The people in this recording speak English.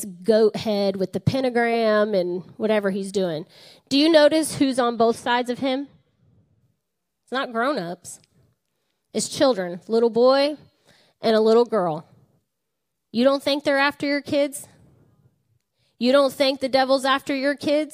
goat head with the pentagram and whatever he's doing. Do you notice who's on both sides of him? It's not grown-ups. It's children, little boy and a little girl. You don't think they're after your kids? You don't think the devil's after your kids?